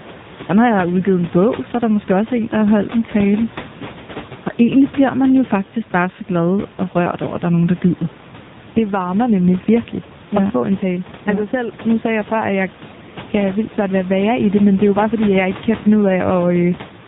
så når jeg har udgivet en bog, så er der måske også en, der har holdt en tale. Og egentlig bliver man jo faktisk bare så glad og rørt over, at der er nogen, der gider. Det varmer nemlig virkelig ja. at få en tale. Ja. Altså selv, nu sagde jeg før, at jeg kan have vildt svært ved at være i det, men det er jo bare fordi, jeg ikke kan finde ud af at... Øh,